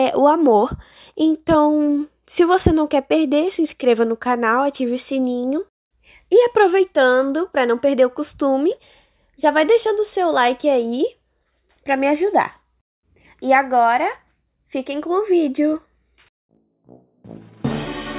o amor. Então, se você não quer perder, se inscreva no canal, ative o sininho. E aproveitando, para não perder o costume, já vai deixando o seu like aí para me ajudar. E agora, fiquem com o vídeo.